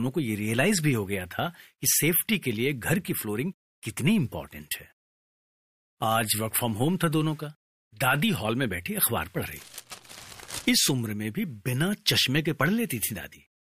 को ये रियलाइज भी हो गया था कि सेफ्टी के लिए घर की फ्लोरिंग कितनी इंपॉर्टेंट है आज वर्क फ्रॉम होम था दोनों का दादी हॉल में बैठी अखबार पढ़ रही इस उम्र में भी बिना चश्मे के पढ़ लेती थी दादी